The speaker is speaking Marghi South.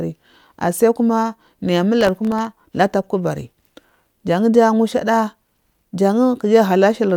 asal kuma nayi muliri latu kubari janja mushada jan hah